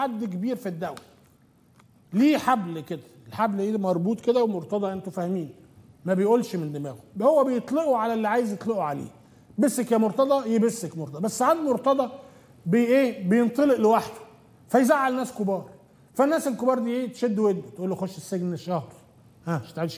حد كبير في الدوله ليه حبل كده الحبل ايه مربوط كده ومرتضى انتوا فاهمين ما بيقولش من دماغه هو بيطلقه على اللي عايز يطلقه عليه بسك يا مرتضى يبسك مرتضى بس عند مرتضى بي ايه بينطلق لوحده فيزعل ناس كبار فالناس الكبار دي ايه تشد ودنه تقول له خش السجن شهر ها مش تعالش